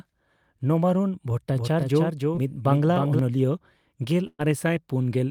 ᱱᱚᱵᱟᱨᱩᱱ ᱵᱷᱚᱴᱴᱟᱪᱟᱨᱡᱚ, ᱢᱤᱫ ᱵᱟᱝᱜᱽᱞᱟ ᱚᱱᱚᱞᱤᱭᱟᱹ ᱜᱮᱞᱟᱨᱮᱥᱟᱭ ᱯᱩᱱᱜᱮᱞ